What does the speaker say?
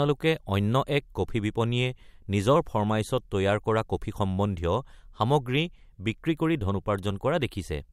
আপোনালোকে অন্য এক কফি বিপনীয়ে নিজৰ ফৰমাইচত তৈয়াৰ কৰা কফি সম্বন্ধীয় সামগ্ৰী বিক্ৰী কৰি ধন উপাৰ্জন কৰা দেখিছে।